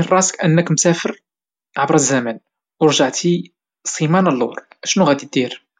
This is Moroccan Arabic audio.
راسك انك مسافر عبر الزمن ورجعي سيمانا اللور، شنو غادي دير؟